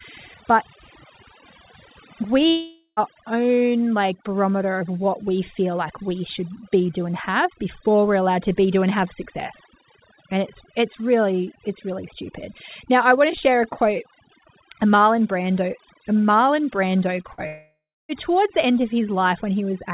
but we our own like barometer of what we feel like we should be do and have before we're allowed to be do and have success and it's it's really it's really stupid now i want to share a quote a marlon brando a Marlon Brando quote, towards the end of his life, when he was